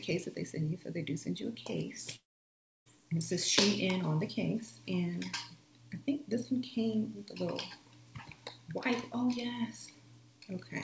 case that they send you. So they do send you a case. And it says Shein on the case. And I think this one came with a little white. Oh, yes. Okay.